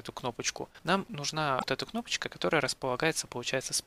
эту кнопочку. Нам нужна вот эта кнопочка, которая располагается, получается,